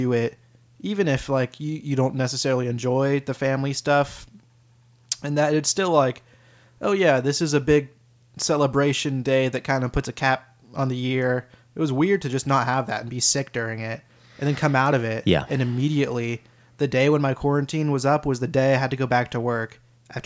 to it. Even if like you, you don't necessarily enjoy the family stuff, and that it's still like, oh yeah, this is a big celebration day that kind of puts a cap on the year. It was weird to just not have that and be sick during it and then come out of it. Yeah. And immediately, the day when my quarantine was up was the day I had to go back to work after